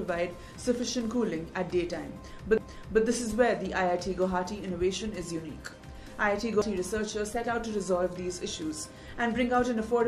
provide sufficient cooling at daytime, but this is where the IIT Guwahati innovation is unique. IIT Guwahati researchers set out to resolve these issues and bring out an affordable